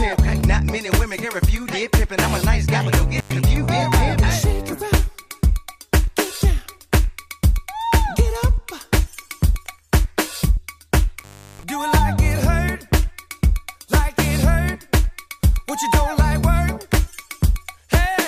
pimp. Not many women can refuse, did pimping. I'm a nice guy, but don't get confused. What you don't like work?